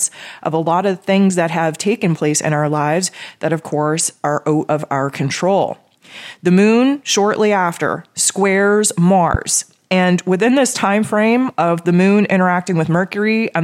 of a lot of things that have taken place in our lives that, of course, are out of our control. The moon shortly after squares Mars. And within this time frame of the moon interacting with Mercury and